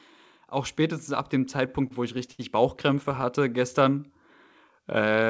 auch spätestens ab dem Zeitpunkt, wo ich richtig Bauchkrämpfe hatte gestern, äh,